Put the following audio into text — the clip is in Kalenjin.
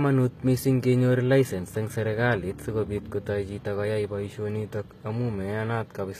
komonut mising kenyor lisence eng serikalit sikobit kotoi chito koyai boishonitok amu meyanat kapisa